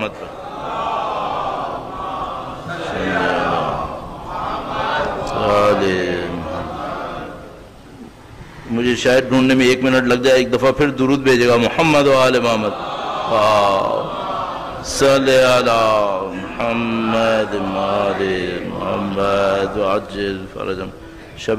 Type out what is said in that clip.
محمد پر مجھے شاید ڈھونڈنے میں ایک منٹ لگ جائے ایک دفعہ پھر درود بھیجے گا محمد و آل محمد صلی علی محمد سلام محمد وعجل فرجم شب